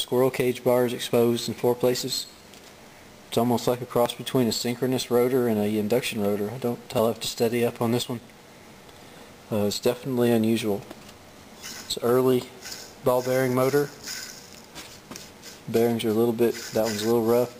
squirrel cage bars exposed in four places. It's almost like a cross between a synchronous rotor and a induction rotor. I don't. I'll have to study up on this one. Uh, it's definitely unusual. It's early ball bearing motor. Bearings are a little bit, that one's a little rough,